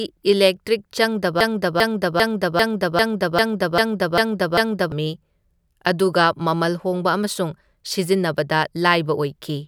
Electric ꯆꯪꯗꯕ ꯈꯪꯅꯔꯝꯏ, ꯑꯗꯨꯒ ꯃꯃꯜ ꯍꯣꯡꯕ ꯑꯃꯁꯨꯡ ꯁꯤꯖꯤꯟꯅꯕꯗ ꯂꯥꯏꯕ ꯑꯣꯏꯈꯤ꯫